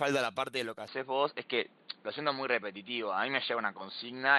falta la parte de lo que haces vos, es que lo siento muy repetitivo. A mí me llega una consigna